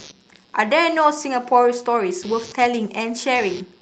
are there no Singapore stories worth telling and sharing